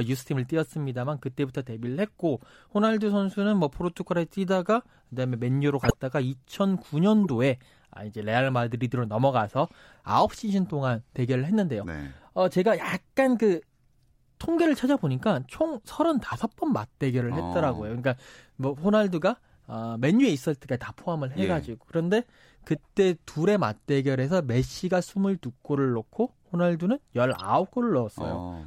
유스팀을 뛰었습니다만 그때부터 데뷔를 했고 호날두 선수는 뭐 포르투갈에 뛰다가 그다음에 맨유로 갔다가 2009년도에 아 이제 레알 마드리드로 넘어가서 9시즌 동안 대결을 했는데요. 네. 어 제가 약간 그 통계를 찾아보니까 총 35번 맞대결을 어. 했더라고요. 그러니까 뭐 호날두가 어, 아, 맨유에 있을 때까지 다 포함을 예. 해가지고 예. 그런데 그때 둘의 맞대결에서 메시가 22골을 넣고 호날두는 19골을 넣었어요. 어.